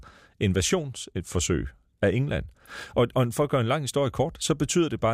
invasionsforsøg af England. Og, og for at gøre en lang historie kort, så betyder det bare,